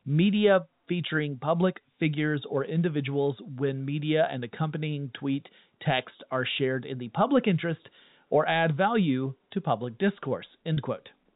media featuring public figures or individuals when media and accompanying tweet text are shared in the public interest or add value to public discourse, end quote.